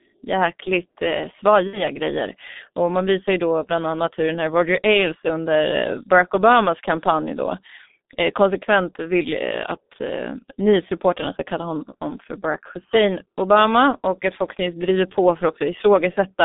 jäkligt eh, svajiga grejer. Och man visar ju då bland annat hur den här Roger Ailes under eh, Barack Obamas kampanj då, Eh, konsekvent vill eh, att eh, nyhetsreporterna ska kalla honom för Barack Hussein Obama och att Fox News driver på för också ifrågasätta